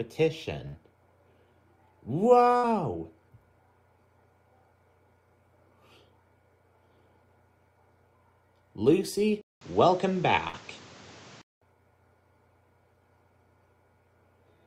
competition. Wow! Lucy, welcome back.